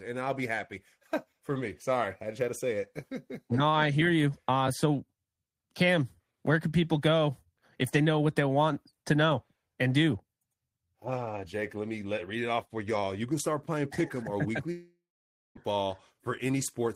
and I'll be happy for me. Sorry, I just had to say it. no, I hear you. Uh, so Cam, where can people go if they know what they want to know and do? Ah, Jake, let me let read it off for y'all. You can start playing Pick'em or weekly football for any sport